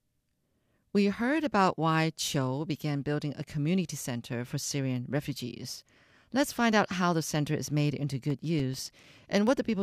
We heard about why Cho began building a community center for Syrian refugees. Let's find out how the center is made into good use and what the people